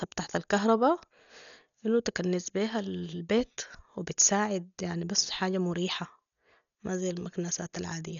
بتاعة الكهرباء انو تكنس بيها البيت وبتساعد يعني بس حاجة مريحة ما زي المكنسات العاديه